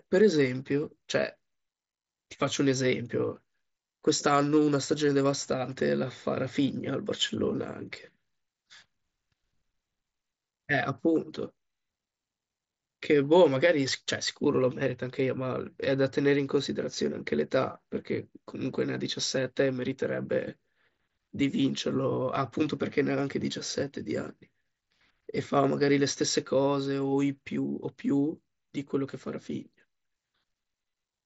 per esempio, cioè, ti faccio un esempio, quest'anno una stagione devastante la fa Rafinha al Barcellona anche. Eh, appunto, che boh, magari, cioè, sicuro lo merita anche io, ma è da tenere in considerazione anche l'età, perché comunque ne ha 17 e meriterebbe di vincerlo, appunto perché ne ha anche 17 di anni. e fa magari le stesse cose o i più o più di quello che fa Rafinha.